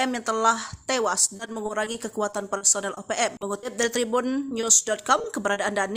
yang telah tewas dan mengurangi kekuatan personel OPM. Mengutip dari tribunnews.com, keberadaan Danis